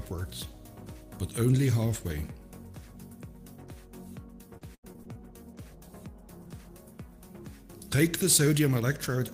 upwards, but only halfway. Take the sodium electrode